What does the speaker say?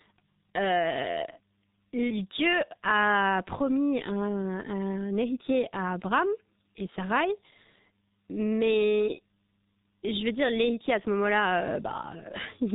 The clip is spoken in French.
Euh, Dieu a promis un, héritier à Abraham et Sarai, mais je veux dire, l'héritier à ce moment-là, euh, bah,